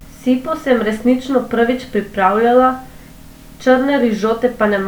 Sipo sem resnično prvič pripravljala, črne rižote pa ne